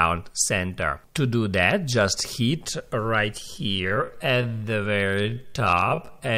center. To do that, just hit right here at the very top